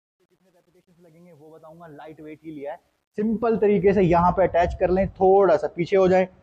इस पर कितने रेपुटेशन लगेंगे वो बताऊँगा लाइट वेट ही लिया है सिंपल तरीके से यहाँ पर अटैच कर लें थोड़ा सा पीछे हो जाए